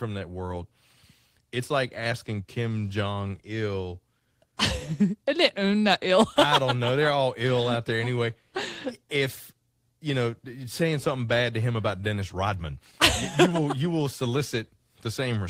from that world, it's like asking Kim Jong Il. i not ill. I don't know. They're all ill out there anyway. If you know, saying something bad to him about Dennis Rodman, you will you will solicit the same